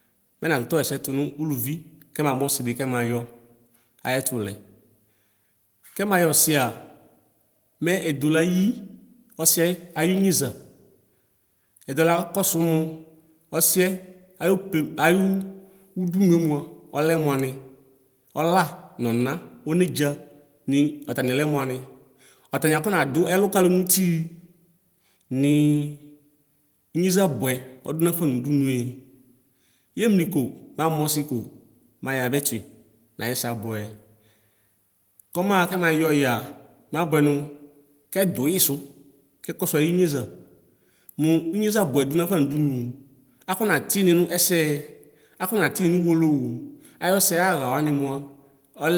mɛ natɔtɔ xɛsɛ tʋnʋ ʋlʋvi kɛ mamʋ ɔsidi kɛmayɔ ayɛtʋ lɛ kɛmayɔ ɔsia mɛ edelayi ɔsiɛ ayinyeza edela kosʋ nʋ ɔsiɛ ayɔ be ayʋ dʋnue mʋa ɔnɛ mʋani ɔla nɔna ɔnedzani atani lɛ mʋani atani akɔnadʋ ɛlʋ kalʋ nʋtii nii inyeza bʋɛ ɔdʋnafa nʋ ʋdʋnʋe yemli kʋ mamʋ ɔsi ko meyavɛ tui naxɛsɛ abʋɛ yɛ kɔmaxa kɛmayɔ yia mabʋɛ nʋ kɛ dʋyisʋ kekɔsʋ ayi nyeza mʋ inyeza bʋɛ dʋamafa nʋdʋnʋ akɔna tini nʋ ɛsɛ afɔnatini nʋ ʋwolowʋ ayɔ sɛxaxa wani niva ɔlɛ